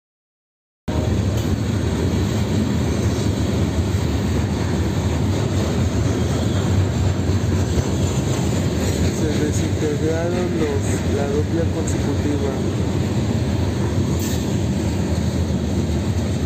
Se desintegraron los, la dupla consecutiva.